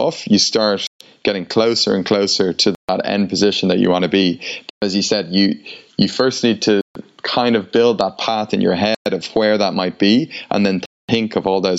off, you start getting closer and closer to that end position that you want to be. But as you said, you you first need to kind of build that path in your head of where that might be and then think of all those